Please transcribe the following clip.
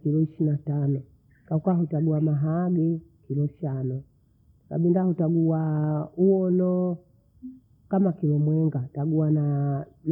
kilo ishini na tano. Kwakua mtaji wa mhage kilo shano, nabinda ntaguaa uwolo kama kilo mwenga, ntagua naa